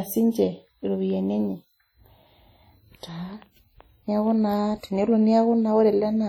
sinche iropiyiani enye taa. Neeku taa tenelo niaku ore ele